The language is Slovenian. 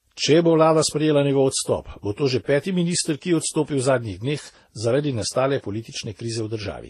Če bo vlada sprejela njegov odstop, bo to že peti minister, ki je odstopil v zadnjih dneh, zaradi nastale politične krize v državi.